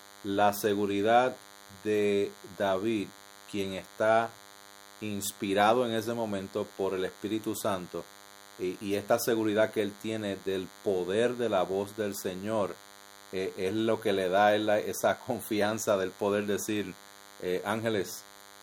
la seguridad de David, quien está inspirado en ese momento por el Espíritu Santo, y, esta seguridad que él tiene del poder de la voz del Señor, eh, es lo que le da esa confianza del poder decir, eh, ángeles,